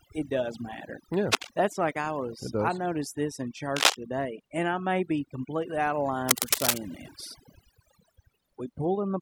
it does matter. Yeah. That's like I was I noticed this in church today, and I may be completely out of line for saying this. We pull in the